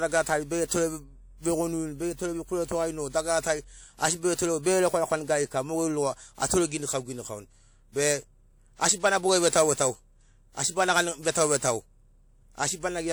dagara tari bege tore vegonurini bege tore vekuretogarini e dagara tari asi bege torerini bege lekwalekwani gariri kika mogeri logo atore ginikau ginikauni be asi bana boge vetauvetau asi bana gani vetauvetau asi bana gea-